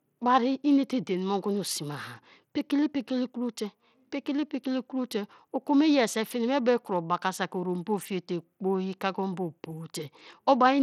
bari ina te edeni ime ogono sme-a pe-kele, peke le krote, pekele pekele kro te, oko me ye sake fini me be kro baka saki orelbow fiete gboi ikaki obow bute o baine